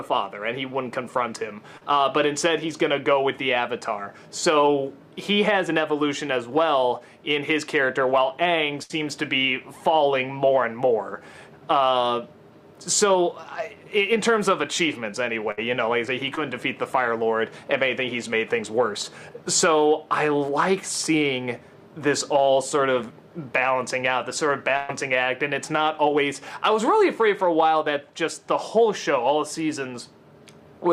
father, and he wouldn't confront him. Uh, but instead, he's going to go with the Avatar. So he has an evolution as well in his character, while Aang seems to be falling more and more. Uh, so I, in terms of achievements anyway you know like he couldn't defeat the fire lord and anything he's made things worse so i like seeing this all sort of balancing out the sort of balancing act and it's not always i was really afraid for a while that just the whole show all the seasons was